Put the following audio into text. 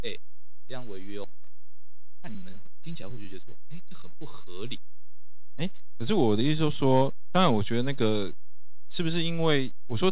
哎，你这样违约哦，万块。”那你们听起来会不会觉得说：“哎，这很不合理？”哎，可是我的意思就是说，当然，我觉得那个是不是因为我说